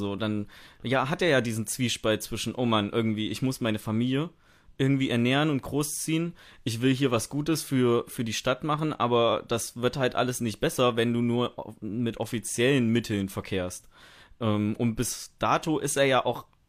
so, dann ja, hat er ja diesen Zwiespalt zwischen, oh Mann, irgendwie, ich muss meine Familie irgendwie ernähren und großziehen. Ich will hier was Gutes für, für die Stadt machen, aber das wird halt alles nicht besser, wenn du nur mit offiziellen Mitteln verkehrst. Ähm, und bis dato ist er ja auch,